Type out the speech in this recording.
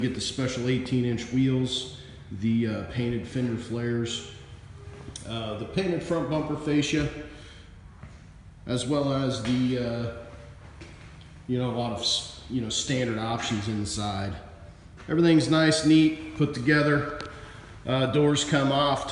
get the special 18 inch wheels, the painted fender flares, uh, the painted front bumper fascia, as well as the, uh, you know, a lot of, you know, standard options inside. Everything's nice, neat, put together. Uh, doors come off,